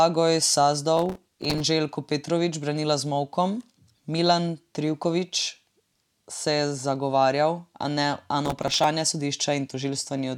Blagoj Sazdov in Željko Petrović branila z molkom, Milan Trivković se je zagovarjal, a na vprašanja sodišča in tožilstva ni